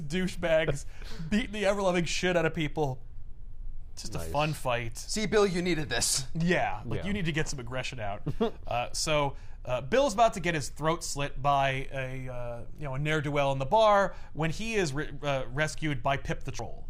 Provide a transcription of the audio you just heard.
douchebags beating the ever loving shit out of people. Just nice. a fun fight. See, Bill, you needed this. Yeah, like yeah. you need to get some aggression out. uh, so uh, Bill's about to get his throat slit by a uh, you know a ne'er do well in the bar when he is re uh, rescued by Pip the troll.